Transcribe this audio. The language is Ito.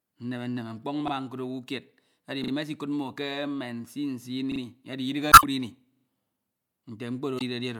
nneme nneme, mkpọñ mma nkud owu kied edi me sikud mmo ke mme nsiinsii mi ech idighe kpukpra mi Nte mkpo oro edide edi oro